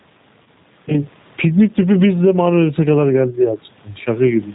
Yani Piknik tüpü biz de Marmaris'e kadar geldi ya cidden. Şaka gibi.